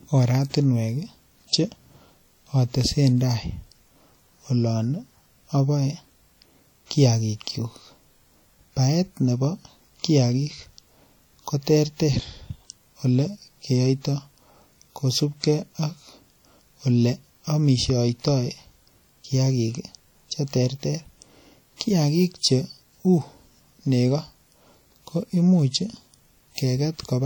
oratinwek Che otesentai olon oboe kiagikyuk baet nebo kiagik ko terter Ole keyoitoi kosubge ak Ole aamisiotoi kiagik Che terter kiagik cheu nego ko Imuch keget koba